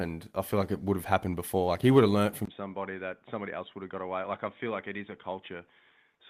happened, I feel like it would have happened before. Like he would have learnt from somebody that somebody else would have got away. Like I feel like it is a culture sort of